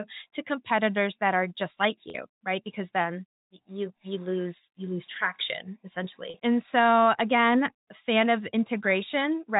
to competitors that are just like you right because then you you lose you lose traction essentially and so again fan of integration